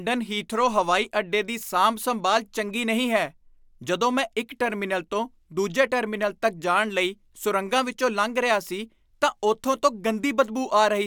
Heathrow ਹਵਾਈ ਅੱਡੇ ਦੀ ਸਾਂਭ ਸੰਭਾਲ ਚੰਗੀ ਨਹੀਂ ਹੈ ਜਦੋਂ ਮੈਂ ਇੱਕ ਟਰਮੀਨਲ ਤੋਂ ਦੂਜੇ ਟਰਮੀਨਲ ਤੱਕ ਜਾਣ ਲਈ ਸੁਰੰਗਾਂ ਵਿੱਚੋਂ ਲੰਘ ਰਿਹਾ ਸੀ, ਤਾਂ ਉੱਥੋਂ ਤੋਂ ਗੰਦੀ ਬਦਬੂ ਆ ਰਹੀ